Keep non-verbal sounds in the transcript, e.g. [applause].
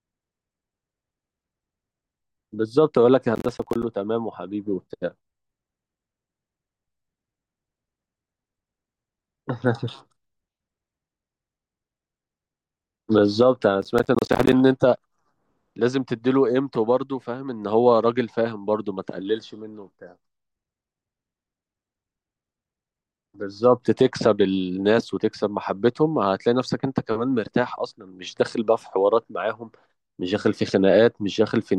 بالظبط يقول لك الهندسة كله تمام وحبيبي وبتاع [laughs] بالظبط انا سمعت النصيحة دي ان انت لازم تديله قيمته برضه فاهم ان هو راجل فاهم برضه ما تقللش منه وبتاع بالظبط تكسب الناس وتكسب محبتهم هتلاقي نفسك انت كمان مرتاح اصلا مش داخل بقى في حوارات معاهم مش داخل في خناقات مش داخل في